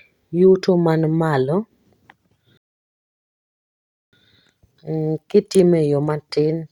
yuto man malo mh kitime eyoo matin